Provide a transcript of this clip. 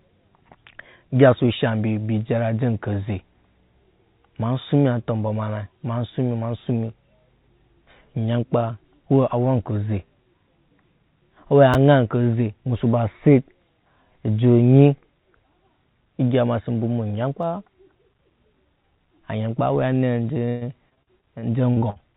egya su haŋ mbi bi jara je nke oze ema suŋ mi atɔmbɔ ma ne ema esuŋ mi ni suŋ mi enyamkpa owe awa oŋke oze owe aŋa ŋke oze musu ba set ejut enyi egya ema ma sin bwoma onyamkpa anyamkpa awe anit enje aŋgɔm.